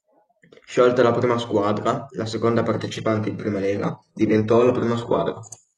Sciolta la prima squadra, la seconda partecipante in prima lega, diventò la prima squadra.